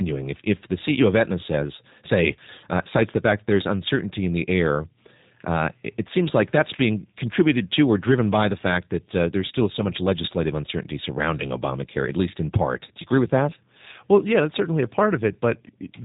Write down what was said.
continuing? If, if the CEO of Aetna says, say, uh, cites the fact that there's uncertainty in the air, uh, it seems like that's being contributed to or driven by the fact that uh, there's still so much legislative uncertainty surrounding Obamacare, at least in part. Do you agree with that? Well, yeah, that's certainly a part of it, but